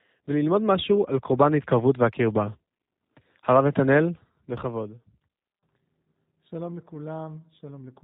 וללמוד משהו על קורבן ההתקרבות והקרבה. הרב נתנאל, בכבוד. שלום לכולם, שלום